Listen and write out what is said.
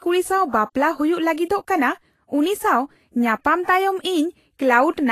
ᱠᱩᱲᱤ ᱥᱟᱣ ᱵᱟᱯᱞᱟ ᱦᱩᱭᱩᱜ ᱞᱟᱹᱜᱤᱫᱚᱜ ᱠᱟᱱᱟ, ᱩᱱᱤ ᱥᱟᱶ ᱧᱟᱯᱟᱢ ᱛᱟᱭᱚᱢ ᱤᱧ ᱠᱞᱟᱣᱩᱰ